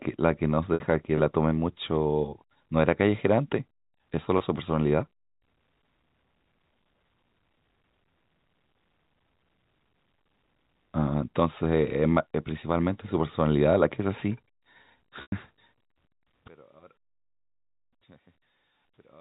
que, la que nos deja que la tomen mucho, no era callejera antes, es solo su personalidad. Ah, entonces eh, es, ma- es principalmente su personalidad la que es así, pero ahora, pero ahora